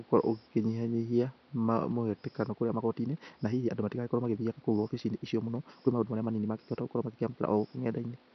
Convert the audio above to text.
gũkorwo ũgĩkĩnyianyihia mũhatĩkano kũrĩa magoti-inĩ, na hihi andũ matigagĩkorwo magĩthiaga kũu obici-inĩ icio mũno, kwĩ maũndũ marĩa manini mangĩgĩkorwo magĩkĩamũkĩra o gũkũ ng'enda-inĩ.